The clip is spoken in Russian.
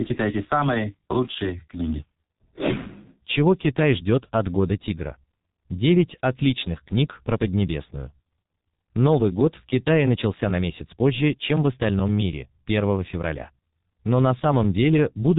и читайте самые лучшие книги. Чего Китай ждет от года тигра? Девять отличных книг про Поднебесную. Новый год в Китае начался на месяц позже, чем в остальном мире, 1 февраля. Но на самом деле